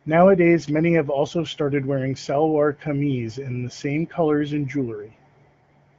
Nowadays many have also started wearing salwar kameez in the same colours and jewellery.